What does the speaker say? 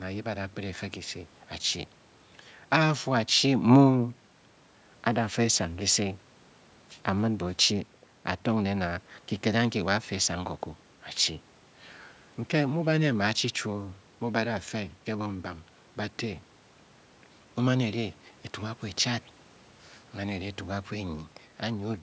ada yip a da kped e fe kise a chi a a fu a chi mu, a da fe esang ke se a mid boo chi a tong nen a kiked anki wo a fe esang koko a chi nke mu ba da fe ke bi-obam ba te o man e-riietukakwe kwu enyi a nyi oo-byi